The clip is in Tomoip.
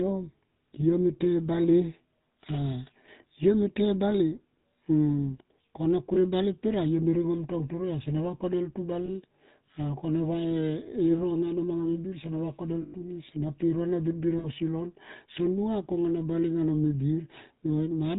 yo me te e bale ah yo me te bale. Kone kure bale per a yo me ringom tong toroi a sona vaka deltu e bale kona ve erona manga me bir sona vakadelt tu ni sona po e rona birbir ausi long son nuva kora ano masi nga me bir. Mana